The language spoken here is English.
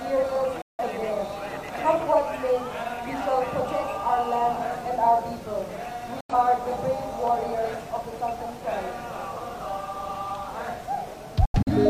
fearless the bear. Come what may, we shall protect our land and our people. We are the brave warriors of the Southern Tribe.